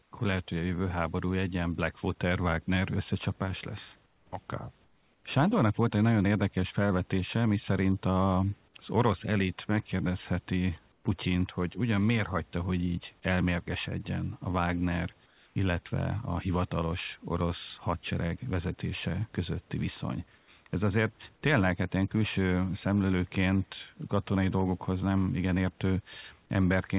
Akkor lehet, hogy a jövő háború egy ilyen Blackwater-Wagner összecsapás lesz. Akár. Sándornak volt egy nagyon érdekes felvetése, mi szerint a, az orosz elit megkérdezheti Putyint, hogy ugyan miért hagyta, hogy így elmérgesedjen a Wagner, illetve a hivatalos orosz hadsereg vezetése közötti viszony. Ez azért tényleg hát én külső szemlélőként, katonai dolgokhoz nem igen értő emberként